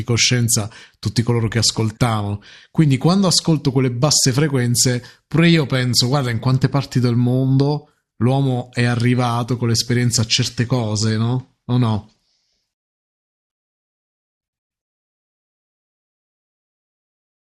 coscienza tutti coloro che ascoltavano. Quindi quando ascolto quelle basse frequenze, pure io penso, guarda in quante parti del mondo l'uomo è arrivato con l'esperienza a certe cose, no? O no?